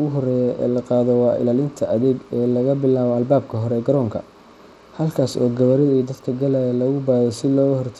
ugu horreeya ee la qaado waa ilaalinta adag ee laga bilaabo albaabka hore ee garoonka, halkaas oo gawaarida iyo dadka galaya lagu baadho si looga